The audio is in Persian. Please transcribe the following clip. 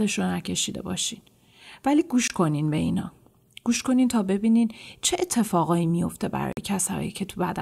رو نکشیده باشین. ولی گوش کنین به اینا. گوش کنین تا ببینین چه اتفاقایی میفته برای کسایی که تو